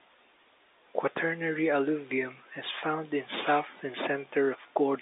Quaternary alluvium is found in south and center of Gordon.